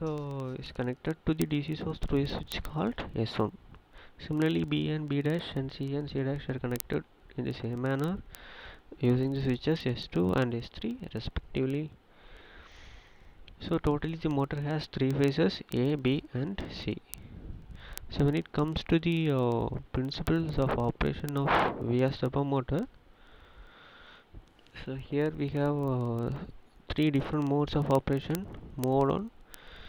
uh, is connected to the DC source through a switch called S1 similarly B and B dash and C and C dash are connected in the same manner using the switches S2 and S3 respectively so totally the motor has three phases A, B and C so when it comes to the uh, principles of operation of VS turbo motor so here we have uh, three different modes of operation mode on